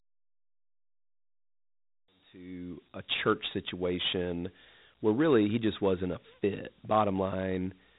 essentially, like many guys do, kind of got into a church situation where really he just wasn't a fit. Bottom line,